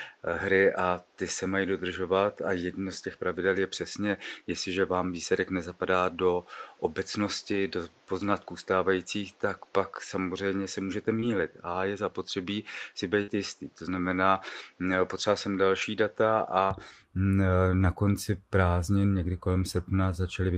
hry a ty se mají dodržovat a jedno z těch pravidel je přesně, jestliže vám výsledek nezapadá do obecnosti, do poznatků stávajících, tak pak samozřejmě se můžete mílit a je zapotřebí si být jistý. To znamená, potřeba jsem další data a na konci prázdnin, někdy kolem srpna, začaly